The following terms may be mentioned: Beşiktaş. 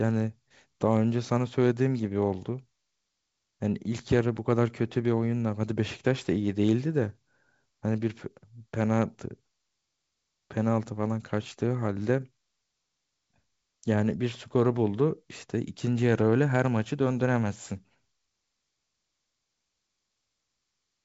Yani daha önce sana söylediğim gibi oldu. Yani ilk yarı bu kadar kötü bir oyunla hadi Beşiktaş da iyi değildi de hani bir pe- penaltı penaltı falan kaçtığı halde yani bir skoru buldu. İşte ikinci yarı öyle her maçı döndüremezsin.